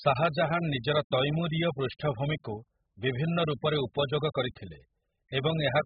ଶାହାଜାହାନ୍ ନିଜର ତୈମୁରୀୟ ପୃଷ୍ଠଭୂମିକୁ ବିଭିନ୍ନ ରୂପରେ ଉପଯୋଗ କରିଥିଲେ ଏବଂ ଏହାକୁ